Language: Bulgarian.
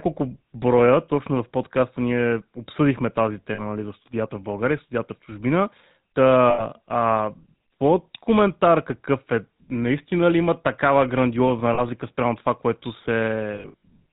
няколко броя, точно в подкаста ние обсъдихме тази тема нали, за студията в България, студията в чужбина. Та, а, под коментар какъв е? Наистина ли има такава грандиозна разлика спрямо това, което се